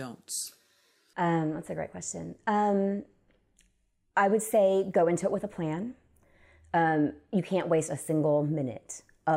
don'ts um, that's a great question. Um, I would say go into it with a plan. Um, you can't waste a single minute of